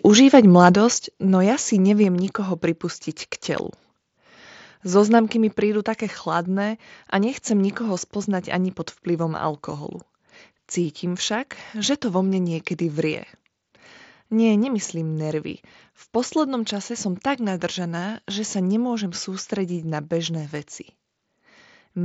užívať mladosť, no ja si neviem nikoho pripustiť k telu. Zoznamky mi prídu také chladné a nechcem nikoho spoznať ani pod vplyvom alkoholu. Cítim však, že to vo mne niekedy vrie. Nie, nemyslím nervy. V poslednom čase som tak nadržaná, že sa nemôžem sústrediť na bežné veci.